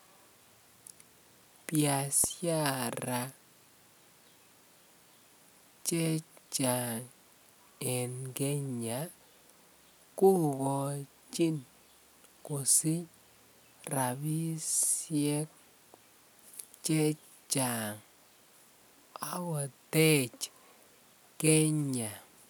biashara chechang en Kenya kokochin kosich rabishek chechang ak kotech Kenya.